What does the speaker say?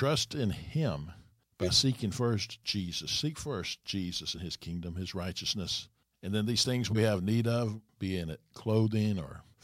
Trust in Him by seeking first Jesus. Seek first Jesus His kingdom, His righteousness. And then these things we have need of, be it clothing or